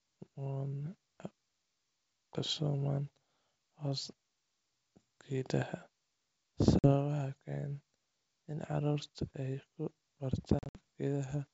qabsoomaan hoos geedaha. Sababaha keena in carruurtu ay ku bartaan geedaha